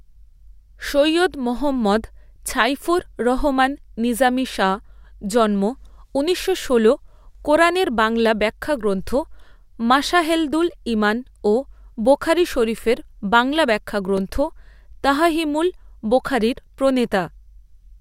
সৈয়দ মোহাম্মদ ছাইফুর রহমান নিজামী শাহ জন্ম ঊনিশশো ষোলো কোরআনের বাংলা ব্যখ্যাগ্রন্থ মাশাহেদুল ঈমান ও বোখারী শরীফের বাংলা ব্যখ্যাগ্রন্থ তাফহিমুল বোখারির প্রণেতা।